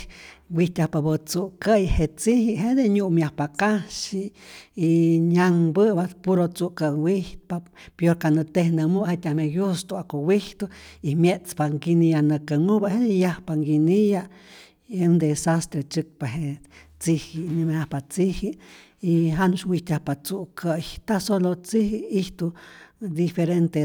wijtyajpapä tzu'kä'yi je tziji jete nyu'myajpa kasyi y nyanhpä'pa, puro tzu'kä' witpa pyor ka nä tejnämu'äk jetyajme gyusto ja'ku wijtu y mye'tzpa nkiniya nä känhupä, jetij yajpa nhkiniya', y un desatre tzyäkpa je tziji, nyajmayajpa tziji' y janu'sy wijtyajpa tzu'kä'yi, ta solo tziji', ijtu diferenteta'